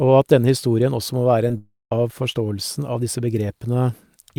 Og at denne historen også må være en av forståelsen av disse begrepene